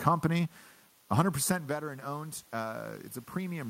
company. 100% veteran owned. Uh, it's a premium